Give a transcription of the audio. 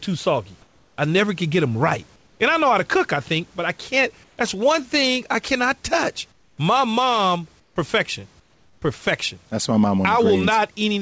too soggy. I never could get them right. And I know how to cook, I think, but I can't. That's one thing I cannot touch. My mom, perfection, perfection. That's my mom. I will not eat